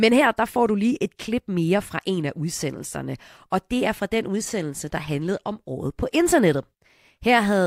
Men her der får du lige et klip mere fra en af udsendelserne, og det er fra den udsendelse, der handlede om året på internettet. Her havde